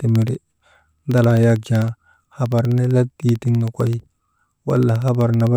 ti miri, ndalaa yak jaa habar neendada let dii tiŋ nokoy wala habar nambay